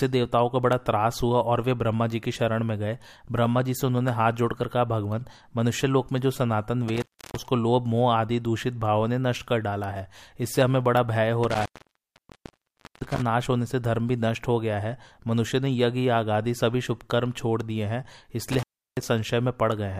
देवताओं को बड़ा त्रास हुआ और वे ब्रह्मा जी की शरण में गए ब्रह्मा जी से उन्होंने हाथ जोड़कर कहा भगवंत मनुष्य लोक में जो सनातन उसको लोभ मोह आदि दूषित भावों ने नष्ट कर डाला है इससे हमें बड़ा भय हो नाश होने से धर्म भी नष्ट हो गया है मनुष्य ने यज्ञ याग आदि सभी शुभकर्म छोड़ दिए हैं इसलिए संशय में पड़ गए